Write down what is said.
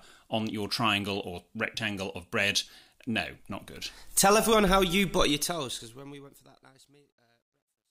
on your triangle or rectangle of bread no, not good. Tell everyone how you butter your toast because when we went for that nice meat, uh, breakfast.